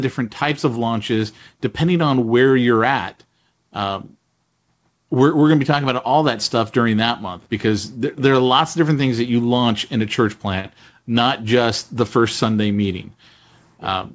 different types of launches, depending on where you're at. Um, we're, we're going to be talking about all that stuff during that month because there, there, are lots of different things that you launch in a church plant, not just the first Sunday meeting. Uh,